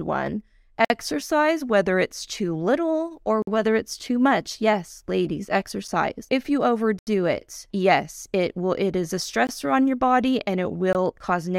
one. Exercise, whether it's too little or whether it's too much. Yes, ladies, exercise. If you overdo it, yes, it will it is a stressor on your body and it will cause